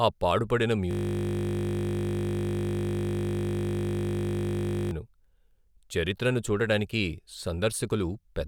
ఆ పాడుపడిన చూశాను. చరిత్రను చూడటానికి సందర్శకులు